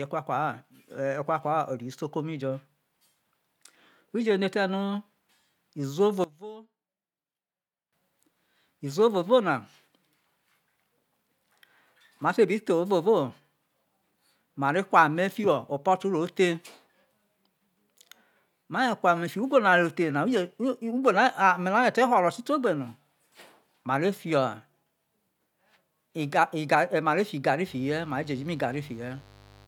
yo ekwakwa ore isoko mi jo u je ne ete no iziwo ovovo iziwo avo na ma te bi tho ovovo ma re kuo ame fi ho opotic the ma je kuo ame fiho ugwo na ero the ma je kuo ame fiho ugwo na epot ro the ugwo na e ame na je te horo te ogbe no mare fio iga iga ri fiye mare jojo emi igari fiye